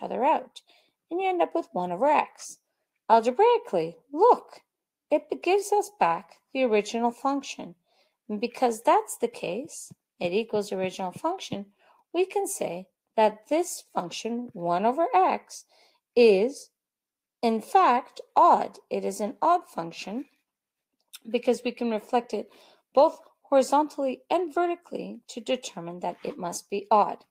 other out, and you end up with 1 over x. Algebraically, look, it gives us back the original function. And because that's the case, it equals original function, we can say that this function, 1 over x, is in fact odd. It is an odd function because we can reflect it both horizontally and vertically to determine that it must be odd.